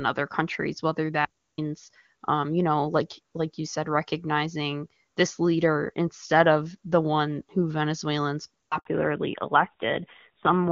in other countries, whether that means, um, you know, like like you said, recognizing this leader instead of the one who Venezuelans popularly elected, someone